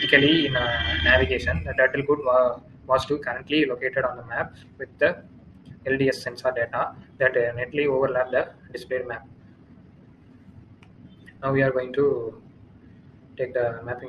in navigation that, that will good WAS2 currently located on the map with the LDS sensor data that uh, neatly overlap the displayed map. Now we are going to take the mapping